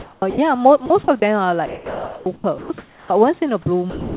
oh ya most most of them are like uh locals but once in a blue moon